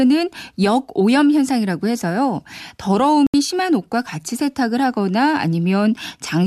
역오염 현상이라고 해서요. 더러움이 심한 옷과 같이 세탁을 하거나 아니면